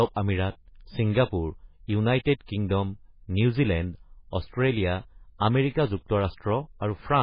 আমিৰাত, Singapore, United Kingdom, New Zealand, Australia, America যুক্তৰাষ্ট্ৰ, আৰু